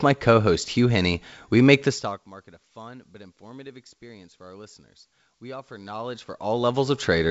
my co host Hugh Henney, we make the stock market a fun but informative experience for our listeners. We offer knowledge for all levels of traders,